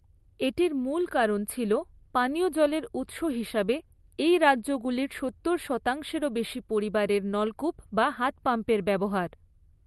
এটির মূল কারণ ছিল পানীয় জলের উৎস হিসাবে এই রাজ্যগুলির সত্তর শতাংশেরও বেশি পরিবারের নলকূপ বা হাত পাম্পের ব্যবহার।